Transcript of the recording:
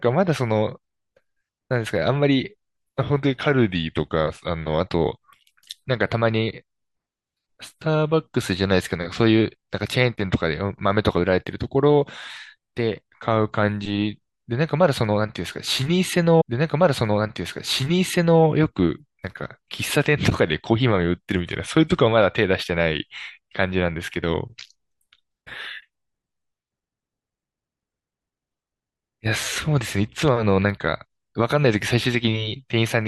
かまだその、なんですかね、あんまり、本当にカルディとか、あの、あと、なんかたまにスターバックスじゃないですけど、なんかそういう、なんかチェーン店とかでうん豆とか売られてるところで買う感じで、なんかまだその、なんていうんですか、老舗のよく、なんか喫茶店とかでコーヒー豆売ってるみたいな、そういうとこはまだ手出してない感じなんですけど、いや、そうですね。いつもあの、なんか、わかんないとき最終的に店員さんに